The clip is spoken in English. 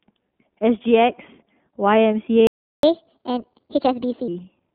S G X Y M C A and H S B C